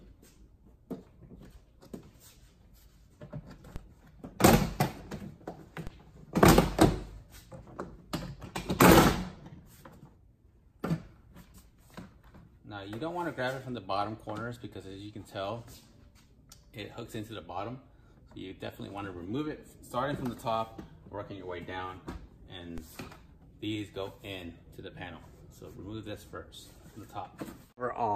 Now you don't want to grab it from the bottom corners because as you can tell, it hooks into the bottom. So you definitely want to remove it starting from the top, working your way down, and these go in to the panel. So remove this first from the top. We're